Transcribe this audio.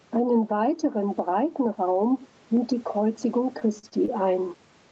Einen weiteren breiten Raum nimmt die Kreuzigung Christi ein.